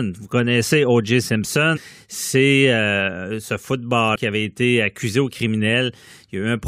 Vous connaissez O.J. Simpson, c'est euh, ce footballeur qui avait été accusé au criminel. Il y a eu un